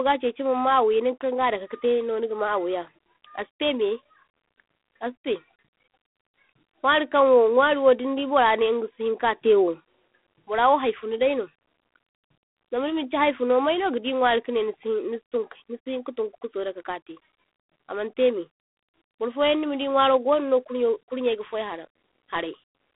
goga chechi mam ma a wiya nin kan ka dake no niga ma a wiya, asi te me, asi te. Nwari kaŋ wo nwari wo dindi bara ne inga si hiŋ ka tewo bara wo hai funo dai no, zam da manchi hai funo mai no ga di nwari kane asi hiŋ nisi tunkai nisi hiŋ ka tun ka kuso dake ka te, aman te me. Bar foyaŋ nima di nwaro gono no kur nyo kur nyai ga fai haraŋ harai,